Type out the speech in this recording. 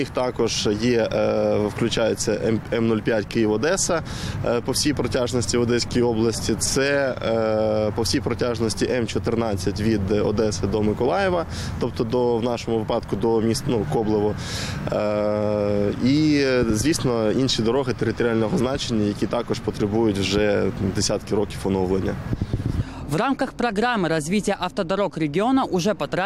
також є, е, включається М-05 Київ-Одеса е, по всій протяжності в Одеській області. Це по всій протяжності М14 від Одеси до Миколаєва, тобто до в нашому випадку до міста ну, Коблево. І, звісно, інші дороги територіального значення, які також потребують вже десятки років оновлення. В рамках программы развития автодорог региона уже потратили